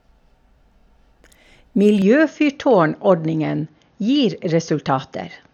Miljøfyrtårn-ordningen gir resultater.